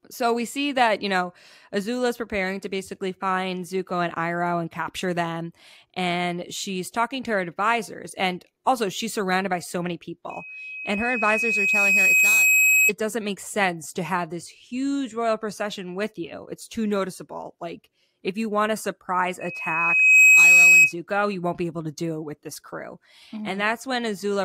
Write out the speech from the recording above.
so we see that you know Azula is preparing to basically find Zuko and Iroh and capture them, and she's talking to her advisors, and also she's surrounded by so many people, and her advisors are telling her it's not it doesn't make sense to have this huge royal procession with you. It's too noticeable. Like if you want to surprise attack Iroh and Zuko, you won't be able to do it with this crew. Mm-hmm. And that's when Azula